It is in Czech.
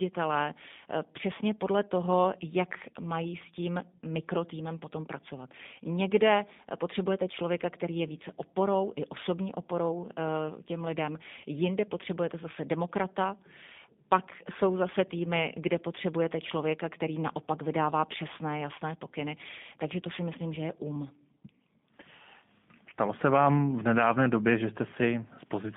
ředitelé, eh, přesně podle toho, jak mají s tím mikrotýmem potom pracovat. Někde eh, potřebujete člověka, který je více oporou, i osobní oporou eh, těm lidem, jinde potřebujete zase demokrata, pak jsou zase týmy, kde potřebujete člověka, který naopak vydává přesné, jasné pokyny. Takže to si myslím, že je um. Stalo se vám v nedávné době, že jste si z pozice